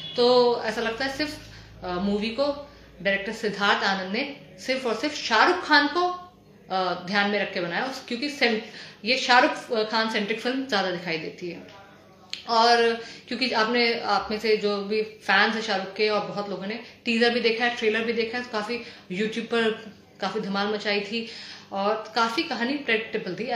तो ऐसा लगता है सिर्फ मूवी को डायरेक्टर सिद्धार्थ आनंद ने सिर्फ और सिर्फ शाहरुख खान को ध्यान में रख के बनाया क्योंकि ये शाहरुख खान सेंट्रिक फिल्म ज़्यादा दिखाई देती है और क्योंकि आपने आप में से जो भी फैंस हैं शाहरुख के और बहुत लोगों ने टीजर भी देखा है ट्रेलर भी देखा है तो काफ़ी यूट्यूब पर काफ़ी धमाल मचाई थी और काफ़ी कहानी प्रेडिक्टेबल थी